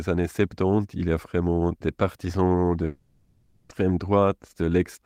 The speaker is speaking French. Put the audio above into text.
années 70, il y a vraiment des partisans de extrême droite, de l'extrême